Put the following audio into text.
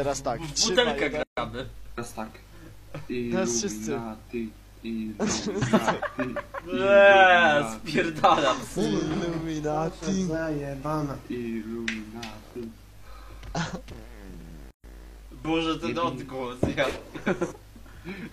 teraz tak, W butelkę jeden- gramy. Teraz tak. Teraz wszyscy. Illuminati, Illuminati, Eee, Illuminati, spierdalam. Illuminati. Zajebana. Illuminati. Boże, ten odgłos, ja...